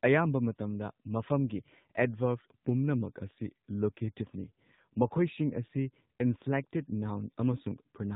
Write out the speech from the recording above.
ꯑꯌꯥꯝꯕ ꯃꯇꯝꯗ ꯃꯐꯝꯒꯤ ꯑꯦꯗꯚꯥꯔꯕ ꯄꯨꯝꯅꯃꯛ ꯑꯁꯤ ꯂꯣꯀꯦꯇꯤꯕ ꯅꯤ ꯃꯈꯣꯏꯁꯤꯡ ꯑꯁꯤ ꯏꯟꯐ꯭ꯂꯦꯛꯇꯦꯗ ꯅꯥꯎꯟ ꯑꯃꯁꯨꯡ